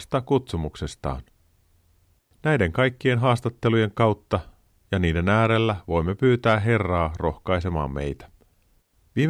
kutsumuksestaan. Näiden kaikkien haastattelujen kautta ja niiden äärellä voimme pyytää Herraa rohkaisemaan meitä. Viime